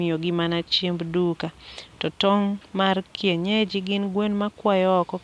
gi mana chiemb duka. To tong' mar kienyeji gin gwen ma kwayo oko